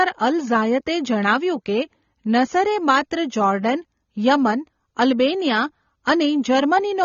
અલ ઝાયતે જણાવ્યુંં કે નસરે માત્ર જોર્ડન, યમન, અલ્બેનિયા અને જર્મનીનો